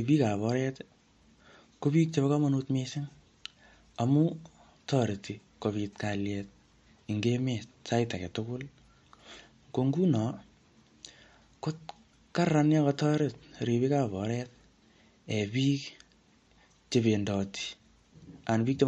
ribikab oret, ko biik chebo komonut missing, amu, toreti kobit kalyet eng emet sait age tugul. Ko nguno, ko kararan yokotoret ribikab oret um biik che bendoti, anan biik chemo